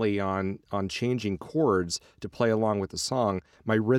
on, on changing chords to play along with the song, my rhythm